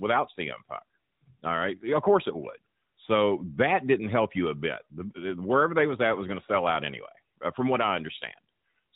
without CM Punk? All right. Of course it would. So that didn't help you a bit. The, the, wherever they was at was going to sell out anyway, uh, from what I understand.